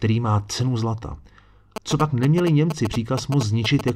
který má cenu zlata. Co pak neměli Němci příkaz most zničit,